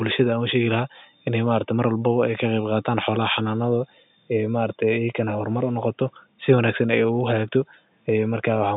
bulshada inay ka qayb qaataan xoolaha xanaanadooda, horumarkooda oo horumar u socdaan. Xoolaha si fiican aad u